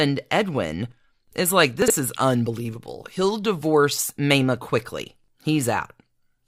Edwin is like, "This is unbelievable. He'll divorce Mamah quickly. He's out.